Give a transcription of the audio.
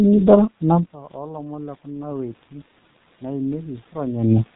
nidol number oo lomon lekuna waitin naipimieki ronya ene